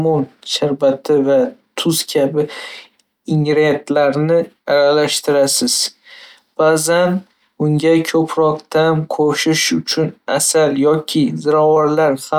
limon sharbati va tuz kabi ingretlarni aralashtirasiz. Ba'zan unga ko'proq ta'm qo'shish uchun asal yoki ziravorlar